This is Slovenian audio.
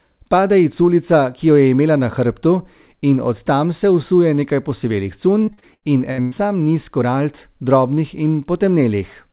Pade ji culica, ki jo je imela na hrbtu, in od tam se usuje nekaj posivelih cunj in en sam niz korald, drobnih in potemnelih.